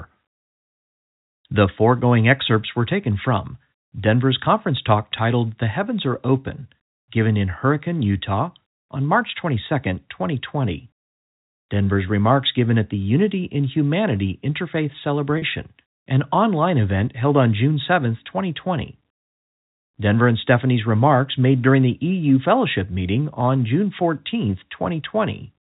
The foregoing excerpts were taken from Denver's conference talk titled The Heavens Are Open, given in Hurricane, Utah on March 22, 2020. Denver's remarks given at the Unity in Humanity Interfaith Celebration an online event held on June 7, 2020. Denver and Stephanie's remarks made during the EU Fellowship meeting on June 14, 2020.